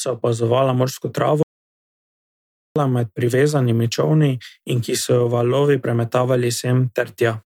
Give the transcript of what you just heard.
opazovala morsko travo, med privezanimi čolni in ki so jo valovi premetavali sem ter tja.